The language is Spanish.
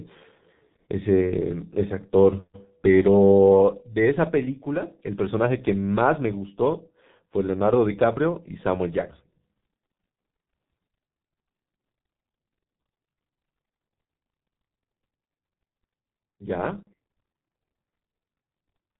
ese, ese actor. Pero de esa película, el personaje que más me gustó fue Leonardo DiCaprio y Samuel Jackson. ¿Ya?